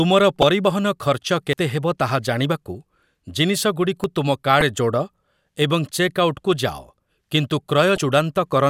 ତୁମର ପରିବହନ ଖର୍ଚ୍ଚ କେତେ ହେବ ତାହା ଜାଣିବାକୁ, ଜିନିଷଗୁଡ଼ିକୁ ତୁମ କାର୍ଟରେ ଯୋଡ଼ ଏବଂ ଚେକ୍ ଆଉଟ୍‌କୁ ଯାଅ, କିନ୍ତୁ କ୍ରୟ ଚୂଡ଼ାନ୍ତ କର